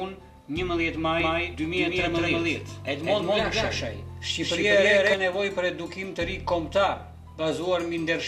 11 maj 2013. Edmond Vlashaj, Shqipëria e Re ka nevoj për edukim të ri komtar, bazuar minder